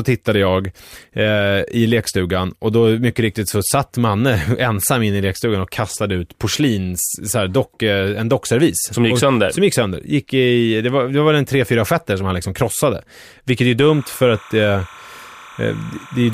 tittade jag eh, i lekstugan och då mycket riktigt så satt Manne ensam inne i lekstugan och kastade ut porslins, så här, dock, eh, en dockservis. Som gick sönder? Och, som gick sönder. Gick i, det, var, det var en tre, fyra fetter som han liksom krossade. Vilket är dumt för att eh, eh det är ju